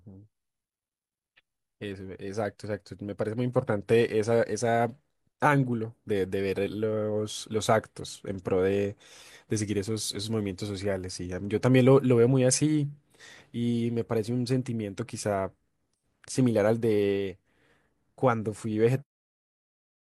ujú. Eso, exacto, exacto. Me parece muy importante esa, esa ángulo de, de ver los, los actos en pro de de seguir esos, esos movimientos sociales. Y am- yo también lo, lo veo muy así y me parece un sentimiento quizá similar al de cuando fui vegetariano,